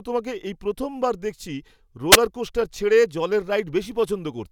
তোমাকে এই প্রথমবার দেখছি রোলারকোস্টার ছেড়ে জলের রাইড বেশি পছন্দ করতে!